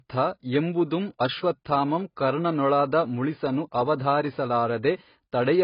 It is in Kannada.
ಅರ್ಥ ಎಂಬುದುಂ ಅಶ್ವತ್ಥಾಮಂ ಕರ್ಣನೊಳಾದ ಮುಳಿಸನು ಅವಧಾರಿಸಲಾಱದೆ